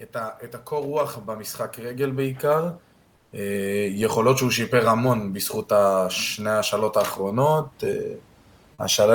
את, ה... את הקור רוח במשחק רגל בעיקר, יכולות שהוא שיפר המון בזכות השני השאלות האחרונות, ההשאלה